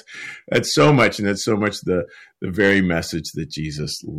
that's so much, and that's so much the the very message that Jesus